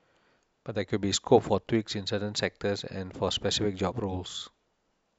but there could be scope for tweaks in certain sectors and for specific job roles